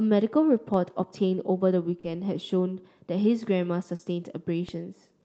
medical report obtained over the weekend had showed that his grandmother sustained abrasions